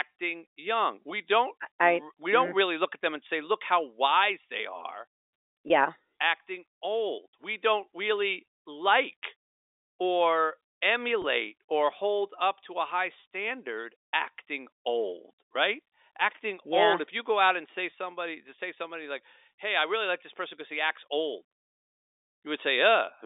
acting young. We don't I, we don't mm really look at them and say, "Look how wise they are." Yeah, acting old. We don't really like or emulate or hold up to a high standard acting old, right? Acting yeah. old. If you go out and say somebody to say somebody like, "Hey, I really like this person because he acts old," you would say, "Uh,